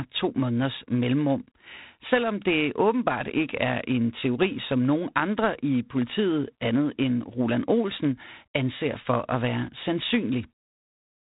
to måneders mellemrum. Selvom det åbenbart ikke er en teori, som nogen andre i politiet, andet end Roland Olsen, anser for at være sandsynlig.